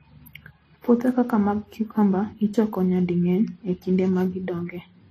Puothe kaka mag cucumber ichoko nyading'eny e kinde ma gidongoe.